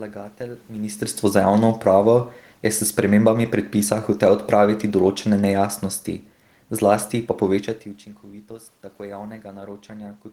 Predlagatelj, ministrstvo za javno upravo, je s spremembami predpisa hotel odpraviti določene nejasnosti, zlasti pa povečati učinkovitost tako javnega naročanja kot